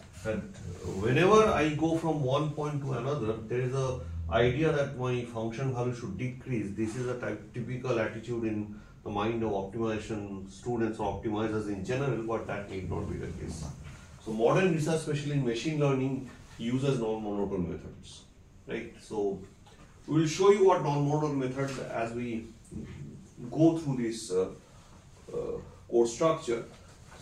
that whenever I go from one point to another there is a idea that my function value should decrease, this is a type, typical attitude in the mind of optimization students or optimizers in general, but that need not be the case. So modern research, especially in machine learning, uses non-monotone methods, right? So we'll show you what non-monotone methods as we go through this uh, uh, course structure.